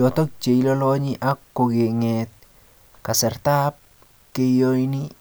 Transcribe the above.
choto cheilolonyi ak kong'eet kastaetab cheiyoni